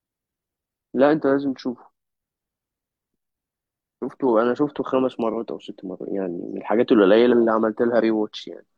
لا انت لازم تشوفه شفته انا شفته خمس مرات او ست مرات يعني من الحاجات القليله اللي عملت لها ري واتش يعني